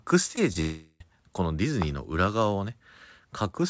クステージこのディズニーの裏側をね、隠